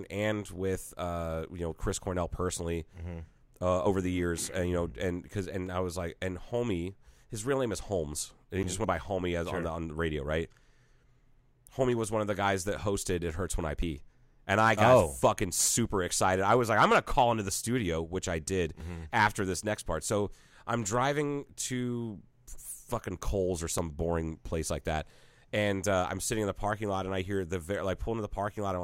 and with uh, you know Chris Cornell personally mm-hmm. uh, over the years, and uh, you know, and because and I was like, and Homie, his real name is Holmes, and he just mm-hmm. went by Homie as sure. on the on the radio, right? Homie was one of the guys that hosted It Hurts When I Pee. And I got oh. fucking super excited. I was like, I'm going to call into the studio, which I did mm-hmm. after this next part. So I'm driving to fucking Kohl's or some boring place like that and uh, I'm sitting in the parking lot and I hear the ver- like pull into the parking lot. I'm